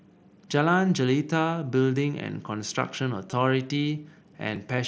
Jalan Jelita Building and Construction Authority and